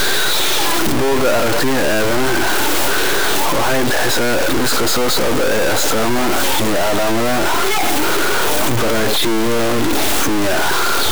Bugga Aragtiyaha Aadanaha waxay bixisaa liiska soo socda ee astaamaha iyo calaamadaha Brachyolmia.